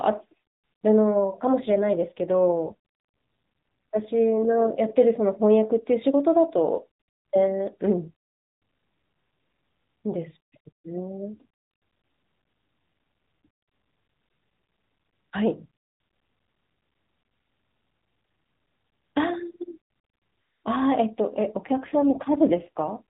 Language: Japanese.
あるのかもしれないですけど、私のやってるその翻訳っていう仕事だと、えーうん、ですね。はい。ああー、えっと、え、お客さんの数ですか